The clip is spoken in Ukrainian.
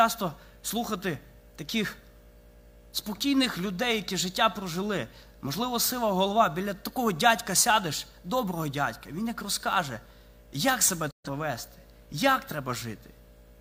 часто слухати таких спокійних людей, які життя прожили. Можливо, сива голова біля такого дядька сядеш, доброго дядька, він як розкаже, як себе треба вести, як треба жити,